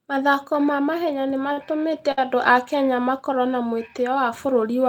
Mathako ma mahenya nĩ matũmĩte andũ a Kenya makorũo na mwĩtĩo wa bũrũri